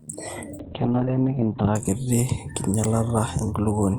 kenare nikintaa kiti enkinyialata enkulupuoni